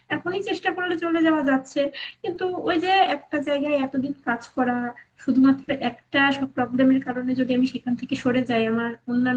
এখনই চেষ্টা করলে চলে যাওয়া যাচ্ছে কিন্তু ওই যে একটা জায়গায় এতদিন কাজ করা শুধুমাত্র একটা সব প্রবলেমের কারণে যদি আমি সেখান থেকে সরে যাই আমার অন্যান্য